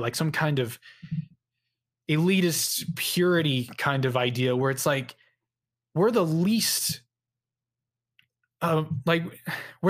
like some kind of elitist purity kind of idea where it's like we're the least um, like we're